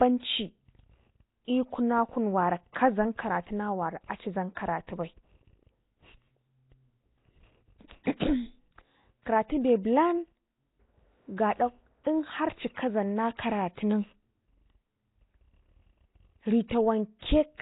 banbanci i'kuna kun wara kadlam karatu na wana dlam karatu bai karatun be blan gad a in har ci ka dlam na karatunen ritawanke